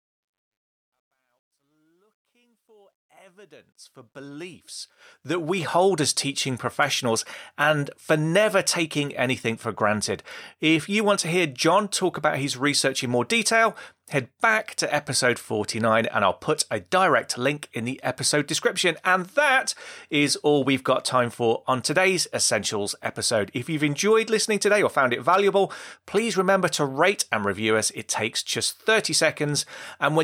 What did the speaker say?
for me, I think, about looking for evidence for beliefs that we hold as teaching professionals and for never taking anything for granted. If you want to hear John talk about his research in more detail, head back to episode 49 and I'll put a direct link in the episode description. And that is all we've got time for on today's Essentials episode. If you've enjoyed listening today or found it valuable, please remember to rate and review us. It takes just 30 seconds. And when